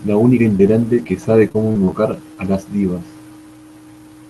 la única integrante que sabe como invocar a las Divas.